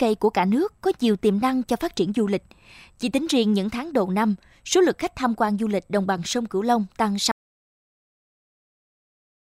cây của cả nước có nhiều tiềm năng cho phát triển du lịch. Chỉ tính riêng những tháng đầu năm, số lượt khách tham quan du lịch đồng bằng sông Cửu Long tăng